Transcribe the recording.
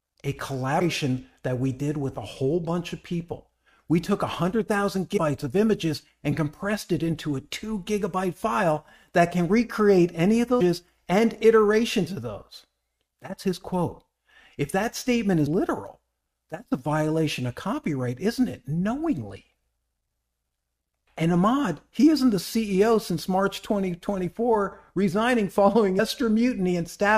a collaboration that we did with a whole bunch of people. We took 100,000 gigabytes of images and compressed it into a two gigabyte file that can recreate any of those images and iterations of those. That's his quote. If that statement literal, that's a violation of copyright, isn't it? Knowingly. And Emad, he isn't the CEO since March 2024, resigning following investor mutiny and staff